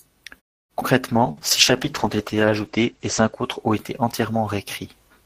Concrètement, six chapitres ont été ajoutés, et cinq autres ont été entièrement récrits.